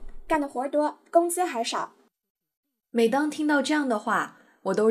干的活多，工资还少。”每当听到这样的话，我都